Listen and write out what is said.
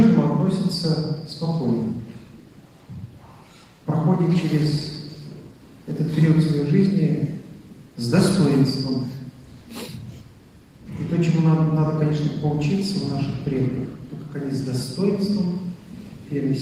неизбежному относится спокойно. Проходит через этот период своей жизни с достоинством. И то, чему нам надо, конечно, поучиться у наших предков, то как они с достоинством переносили